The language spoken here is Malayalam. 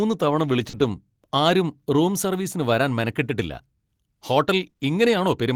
തവണ വിളിച്ചിട്ടും ആരും റൂം സർവീസിന് വരാൻ മെനക്കെട്ടിട്ടില്ല! ഹോട്ടൽ ഇങ്ങനെയാണോ